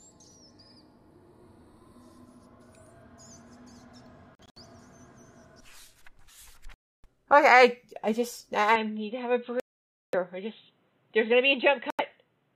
Okay, I, I just, I need to have a here. I just, there's gonna be a jump cut.